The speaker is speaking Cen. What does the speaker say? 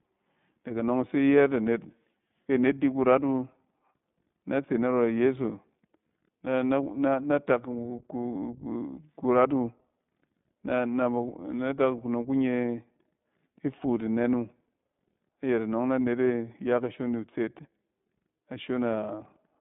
Nek anↄng ise yɛɛt anet, ke net di ku rat wu nɛ tse narↄ yeso na-na tak ku raat wu na ba ku, na adakunom kun ye ifuut inɛn wu. Ayɛt anↄng nɛ net e ya kashon ni ku tseet a shon